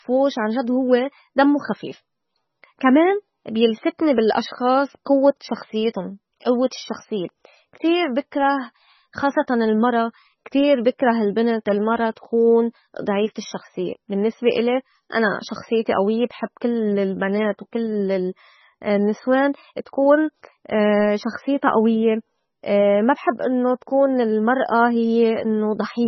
فرفوس عنجد هو دمه خفيف. كمان بيلفتني بالأشخاص قوّة شخصيّةٌ، قوّة الشخصيّة كتير بكره خاصّتاً المرا كتير بكره البنت المرا تكون ضعيفة الشخصيّة بالنّسبة إلي أنا شخصيتي قويّة بحب كل البنات وكل ال- النسوان تكون شخصيتها قويّة ما بحب إنّو تكون المرأة هيّ إنّو